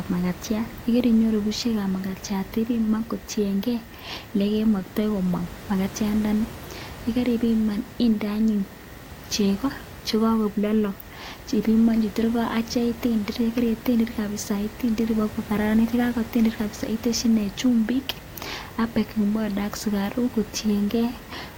ab magatiat, ye kerinyoru bushek ab magatiat ibiman kotiyenge ele kemoktoi komong magatiandani. Ye keribiman inde anyun chego choto che lolong, ibimonchi ak kityo itindir, ye kaitindir kabisa itindir iboko kararanit ye kagotindir kabisa itesyi ine chumbik ak baking powder ak sugaruk kotienge